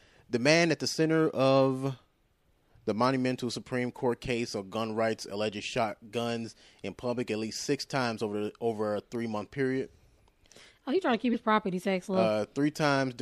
The man at the center of the monumental Supreme Court case of gun rights alleged shot guns in public at least six times over over a three month period. Oh, he trying to keep his property tax low. Uh, three times